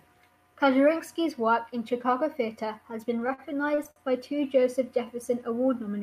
Kazurinsky's work in Chicago theatre has been recognized by two Joseph Jefferson Award